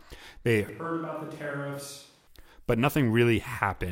they heard about the tariffs but nothing really happened